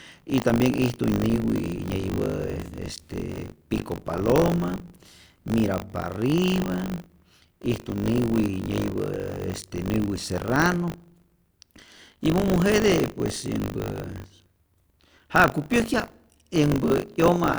y tambien ijtu niwi nyäyipä' este pico paloma, mira parriba, ijtu niwi nyäyipä' este niwi serrano y mumu jete pues yänhpä ja'ku pyäkyaj yänhpä 'yoma